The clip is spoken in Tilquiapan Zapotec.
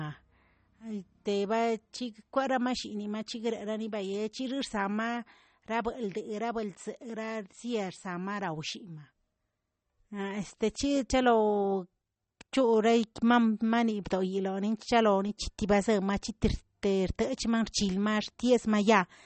antebachig kwaremashini machigre rarebategueꞌ chixi xssamaꞌ rabuldgə rabuelzegər tiersama ramarushinga, na'a' este chichalo'o choreit mammanibdoyeꞌniloneꞌn chalonen chitimazen machitirte techmarchilxma tiesmayaa